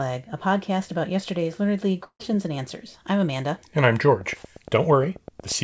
Lag, a podcast about yesterday's Learned League questions and answers. I'm Amanda. And I'm George. Don't worry, the season